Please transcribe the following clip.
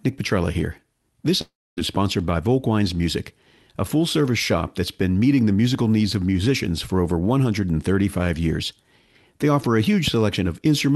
Nick Petrella here. This is sponsored by Volkwein's Music, a full service shop that's been meeting the musical needs of musicians for over 135 years. They offer a huge selection of instruments,